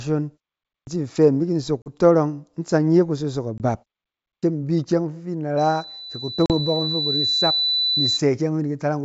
kashon. tsin fɛ imi kin sot kutɔrɔng, in tsin nye kusot abap, in kyem in bi ikyɛng fin in da ra kɛ kutomong ibɔk ɔng fi ku di ki sak ni in sɛ ikyeng fin in di ki tarang